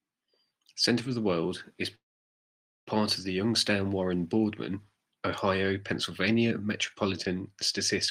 Center of the World is part of the Youngstown-Warren-Boardman, Ohio-Pennsylvania Metropolitan Statistical